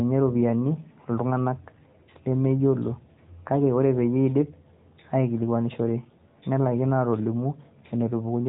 enye iropiyani iltunganak lemeyiol, kaake oree peyie eidip aikilikuanishore, nelakino atolimu enetupukunye